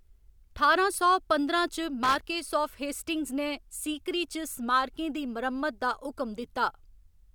ठारां सौ पंदरां च, मार्क्वेस आफ हेस्टिंग्स ने सीकरी च स्मारकें दी मरम्मत दा हुकम दित्ता।